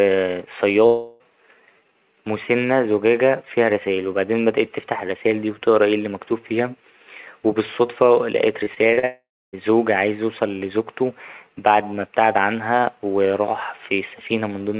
صيادة مسنه زجاجة فيها رسايل وبعدين بدأت تفتح الرسايل دي وتقرا ايه اللي مكتوب فيها وبالصدفة لقت رسالة الزوج عايز يوصل لزوجته بعد ما أبتعد عنها وراح في سفينة من ضمن